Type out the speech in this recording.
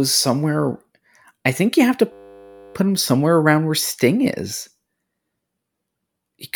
somewhere. I think you have to put him somewhere around where Sting is. Because